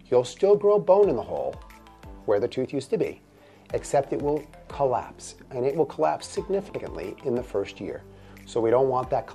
you'll still grow bone in the hole where the tooth used to be, except it will collapse, and it will collapse significantly in the first year. So we don't want that